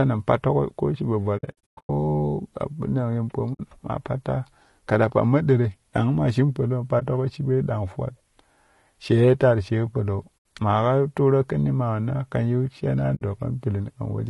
in pattoƙo koo shiɓo vare koo abin nan yen pomun maa pattaa ƙe ta pammo ɗeri dang maa shin palau in pattaƙo shiɓoi dang fuwat shee tat shee palau ma ka tuuro kɛnni ma wanna kɛn yiu shenan ɗok kɛn pilin ken wejo